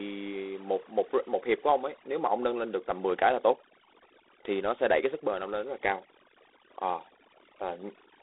thì một một một hiệp của ông ấy nếu mà ông nâng lên được tầm 10 cái là tốt thì nó sẽ đẩy cái sức bền ông lên rất là cao Ờ, ờ, nh-